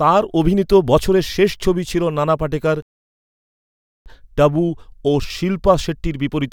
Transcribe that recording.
তাঁর অভিনীত বছরের শেষ ছবি ছিল নানা পাটেকর, টাবু ও শিল্পা শেট্টির বিপরীতে